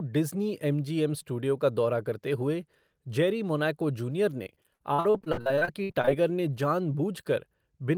Disney M G M studio का दौरा करते हुए, जेरी मोनाको जूनियर ने आरोप लगाया कि टाइगर ने जानबूझकर बिना